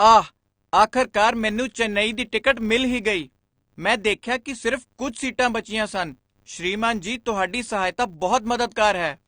ਆਹ! ਆਖ਼ਰਕਾਰ ਮੈਨੂੰ ਚੇਨਈ ਦੀ ਟਿਕਟ ਮਿਲ ਹੀ ਗਈ। ਮੈਂ ਦੇਖਿਆ ਕਿ ਸਿਰਫ਼ ਕੁੱਝ ਸੀਟਾਂ ਬਚੀਆਂ ਸਨ। ਸ੍ਰੀਮਾਨ ਜੀ ਤੁਹਾਡੀ ਸਹਾਇਤਾ ਬਹੁਤ ਮਦਦਗਾਰ ਹੈ।